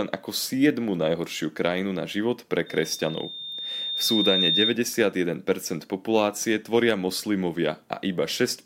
ako 7. najhoršiu krajinu na život pre kresťanov. V Súdane 91% populácie tvoria moslimovia a iba